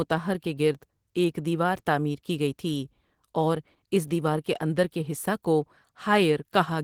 مطہر کے گرد ایک دیوار تعمیر کی گئی تھی اور اس دیوار کے اندر کے حصہ کو حائر کہا